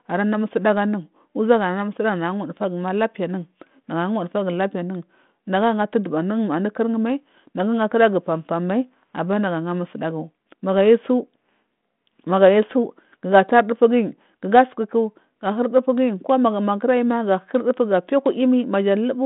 arana musu dagu anun zugu ana musu uzugu ara na musudagu anun lapiya nagu ahari wudowu fug u a na lapiya anun nagu aha of tuwo tubu a nukur wumai nagu aha kuragu panpam mai aban nagu aha musudagu maga ayusu. Maga ayusu ga tari damu fuguyi kuga asukuku kuga a sukuku ko maga kura yuma kuga ahuri dowufu gag a arigaku imi maja lubu